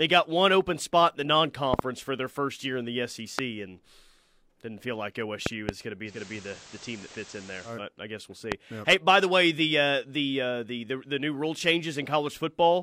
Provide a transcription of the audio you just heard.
they got one open spot in the non-conference for their first year in the SEC, and didn't feel like OSU is going to be the, the team that fits in there. Right. But I guess we'll see. Yep. Hey, by the way, the, uh, the, uh, the, the the new rule changes in college football.